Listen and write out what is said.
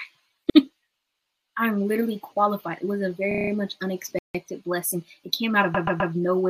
I'm literally qualified. It was a very much unexpected blessing. It came out of nowhere.